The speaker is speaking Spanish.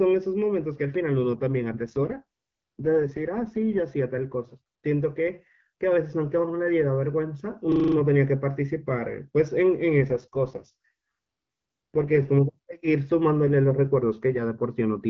son esos momentos que al final uno también atesora de decir, ah, sí, yo hacía tal cosa. Siento que, que a veces, aunque a uno le diera vergüenza, uno tenía que participar, pues, en, en esas cosas, porque es como seguir sumándole los recuerdos que ya de por sí uno